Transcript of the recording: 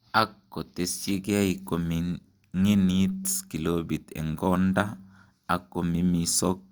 Ak kotesyigei koming'init kilopit en konda ak komimisok